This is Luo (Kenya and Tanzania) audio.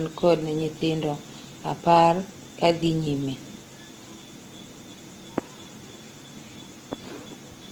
kod nyithindo apar ksdhii nyime